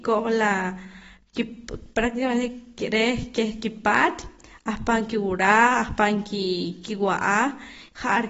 nkikoj laa ki practicamente reh keh kipaat ahpa' kiwura ahpa' ki kiwa'a ja'ar